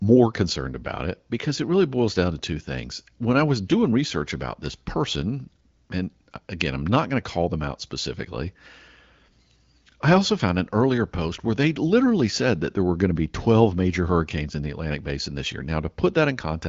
more concerned about it because it really boils down to two things. When I was doing research about this person, and again, I'm not going to call them out specifically, I also found an earlier post where they literally said that there were going to be 12 major hurricanes in the Atlantic basin this year. Now, to put that in context,